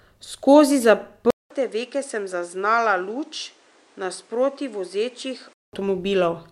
Skozi zaprte veke sem zaznala luči nasproti vozečih avtomobilov.